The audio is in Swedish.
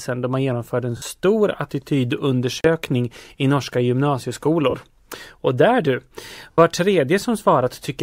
sedan då man genomförde en stor attitydundersökning i norska gymnasieskolor. Och där du! Var tredje som svarat tycker